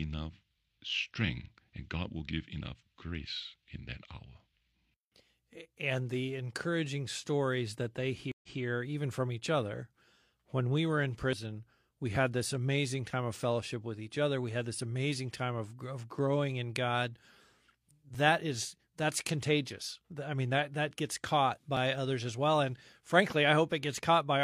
enough strength, and God will give enough grace in that hour. And the encouraging stories that they hear, even from each other, when we were in prison, we had this amazing time of fellowship with each other. We had this amazing time of, of growing in God that is that's contagious. I mean that that gets caught by others as well and frankly I hope it gets caught by